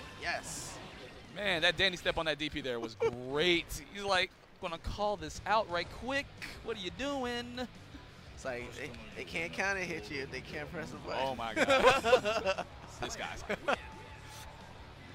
Yes. Man, that Dandy step on that DP there was great. He's like, gonna call this out right quick. What are you doing? It's like they, they can't of hit you if they can't press the button. Oh my god. this guy.